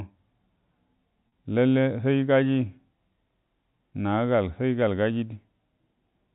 lalle sai gaji gal sai gal gaji